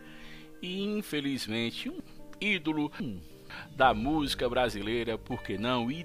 e infelizmente um ídolo da música brasileira, por que não,